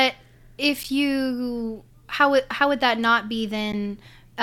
if you how would how would that not be then